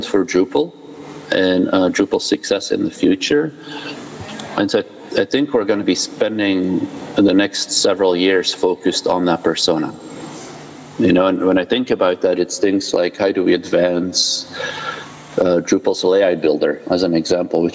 for Drupal and uh, Drupal success in the future. And so I think we're going to be spending the next several years focused on that persona. You know, and when I think about that, it's things like how do we advance uh, Drupal's AI builder as an example, which